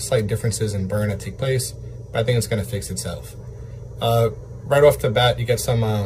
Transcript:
slight differences in burn that take place. But I think it's going to fix itself. Uh, right off the bat, you get some uh,